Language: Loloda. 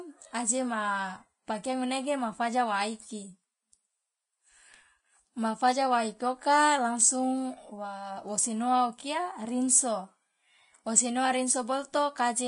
aje ma pakeang manege ma faja wa aiki ma faja waikoka langsung wa wosi noa okia rinso boloto kaje